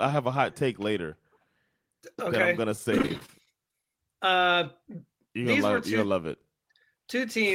I have a hot take later okay. that I'm gonna save. Uh, you're gonna, love, two, you're gonna love it. Two teams